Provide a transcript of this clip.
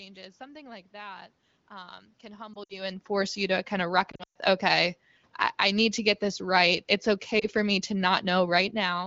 changes something like that um, can humble you and force you to kind of reckon with okay I, I, need to get this right. It's okay for me to not know right now